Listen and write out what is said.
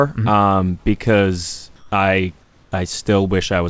Mm-hmm. Um, because I I still wish I was